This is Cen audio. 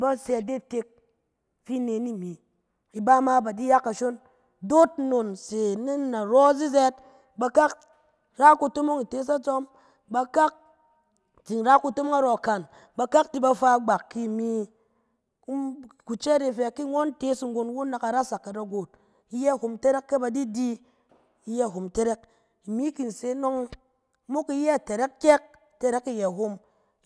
Ba sɛ ide tek, fi ne ni imi. Iba ma ba di ya kashon, doot nnon se na narɔ zizɛɛt, bakak ra kutomong itees atsɔm, bakak tsin ra kutomong narɔ ikan, bakak ti ba fa gbak ki imi. kucɛɛt e fɛ ki ngɔn tees nggon won na ka rasak ka da goot. Iyɛ hom tɛrɛk ke ba di di, iyɛ hom tɛrɛk. Imi ki se anɔng, mok iyɛ tɛrɛk kyɛk, itɛrɛk iyɛ hom,